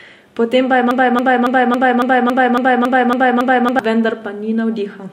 Potem pa imamo vendar pa ni navdiha.